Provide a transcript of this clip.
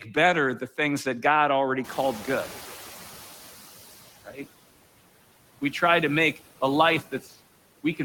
better the things that God already called good, right? We try to make a life that's, we can